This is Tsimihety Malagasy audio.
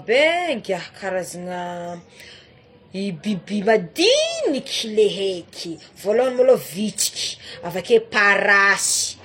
aby inga karazana biby i biby mandika le ieky volohany maloha vitsika, avakeo parasy,